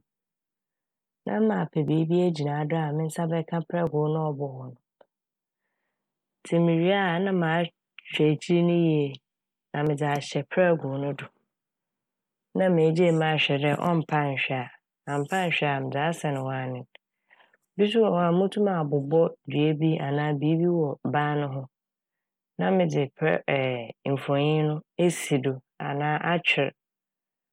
na mapɛ biibi egyina do a me nsa bɛka prɛgow a ɔbɔ hɔ no. Ntsi mewie a na ma- mahwɛ ekyir ne yie na medze ahyɛ prɛgow no do na megyae mu ahwɛ dɛ ɔmmpa nhwe a, ɔammpa annhwe a medze asan hɔ a nye n'. Bi so wɔ hɔ a motum abobɔ dua bi anaa biibi wɔ ban no ho na medze prɛ- mfonyin no esi do anaa atwer